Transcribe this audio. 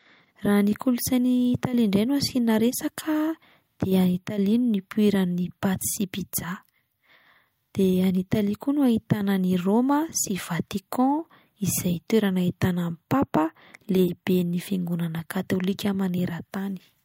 Raha ny kolontsain'ny Italia indray no asiana resaka dia any Italia no nipoiran'ny paty sy pizza, de any Italia koa no ahitanan'i Raoma sy Vatican izay toerana ahitana an'i Papa lehiben'ny fiangonana katôlika maneran-tany.